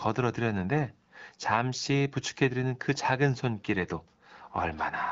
거들어 드렸는데 잠시 부축해 드리는 그 작은 손길에도 얼마나